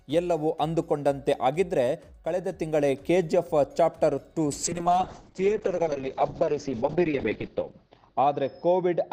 ಎಲ್ಲವೂ ಅಂದುಕೊಂಡಂತೆ ಆಗಿದ್ದರೆ ಕಳೆದ ತಿಂಗಳೇ K G F chapter two cinema ಥಿಯೇಟರ್ಗಳಲ್ಲಿ ಅಬ್ಬರಿಸಿ ಬಬ್ಬಿರಿಯಬೇಕಿತ್ತು ಆದರೆ ಕೋವಿಡ್